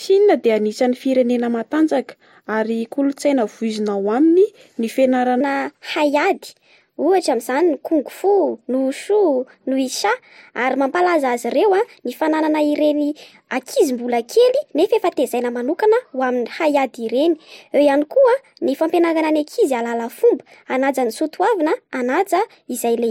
Chine de anisan'ny firenena matanjaka. Ary kolontsaina voizina ao aminy ny fianarana hay ady. Ohatra amin'izany ny kung-fu, ny wushu, ny wisa. Ary mampalaza azy ireo a, ny fananana ireny ankizy mbola kely nefa tezaina manokana ho amin'ny hay ady ireny. Eo iany koa ny fampianarana ny ankizy hahalala fomba, hanaja ny soatoavina, hanaja izay